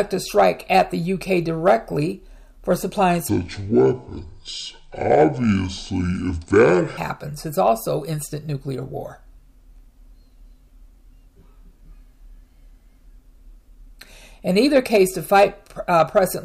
to strike at the UK directly for supplying such weapons. Obviously, if that happens, it's also instant nuclear war. In either case, the fight uh, presently